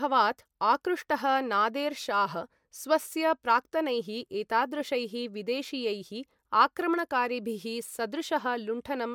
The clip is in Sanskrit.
वैभवात् आकृष्टः नादेर् शाह् स्वस्य प्राक्तनैः एतादृशैः विदेशीयैः आक्रमणकारिभिः सदृशः लुण्ठनं